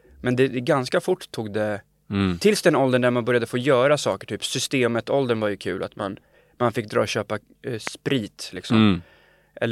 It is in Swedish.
Men det, det ganska fort tog det Mm. Tills den åldern där man började få göra saker, typ systemet-åldern var ju kul, att man, man fick dra och köpa eh, sprit liksom. Mm.